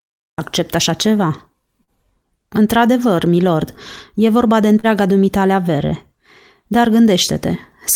măsili accept așa ceva." Într-adevăr, milord, e vorba de întreaga dumitale avere. Dar gândește-te,